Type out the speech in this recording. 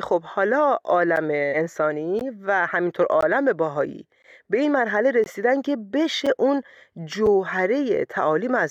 خب حالا عالم انسانی و همینطور عالم باهایی به این مرحله رسیدن که بشه اون جوهره تعالیم از